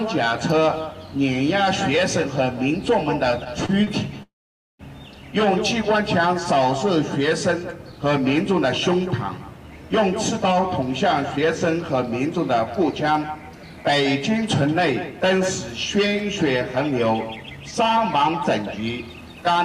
甲车碾压学生和民众们的躯体，用机关枪扫射学生和民众的胸膛，用刺刀捅向学生和民众的腹腔。北京城内更是鲜血横流，伤亡整局，肝